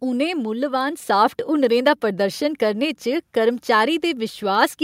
उ'नें मुल्लवान सॉफ्ट हुनरें दा प्रदर्शन करने च कर्मचारी दे विश्वास